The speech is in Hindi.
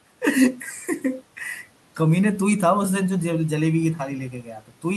कमीने तू ही था उस दिन जो जल- जलेबी की थाली लेके गया था तू ही